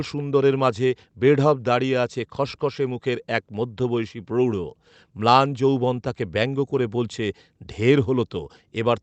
সুন্দরের মাঝে বেঢপ দাঁড়িয়ে আছে খসখসে মুখের এক মধ্যবয়সী প্রৌঢ়। ম্লান যৌবন তাকে ব্যঙ্গ করে বলছে, “ঢের হলো তো, এবার